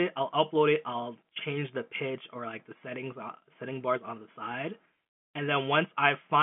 it i'll upload it i'll change the pitch or like the settings uh, setting bars on the side and then once i finally